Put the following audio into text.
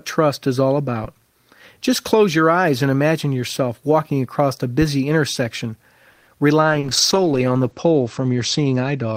trust is all about. Just close your eyes and imagine yourself walking across a busy intersection, relying solely on the pole from your seeing eye dog.